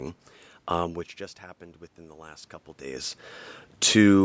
um, which just happened within the last couple days, to